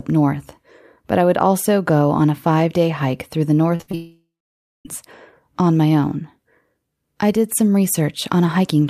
up north but I would also go on a five day hike through the North highlands on my own. I did some research on a hiking